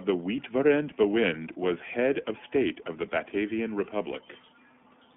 the Uitvoerend Bewind was head of state of the Batavian Republic.